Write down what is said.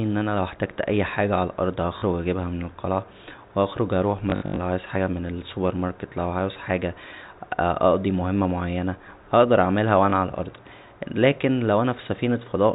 ان انا لو احتاجت اى حاجه عالارض هخرج اجيبها من القلعه و هخرج اروح مثلا لو عاوز حاجه من السوبر ماركت لو عاوز حاجه ااقضى مهمة معينه هقدر اعملها وانا عالارض لكن لو انا فسفينة فضاء